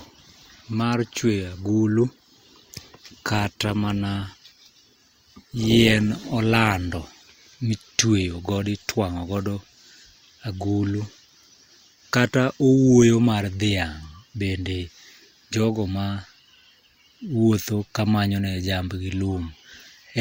mar chweyo agulu kata mana yien olando mitweyo godo itwang'o godo agulu kata owuoyo mar dhiang' . Bende jogo ma wuotho ka manyo ne jamb gi lum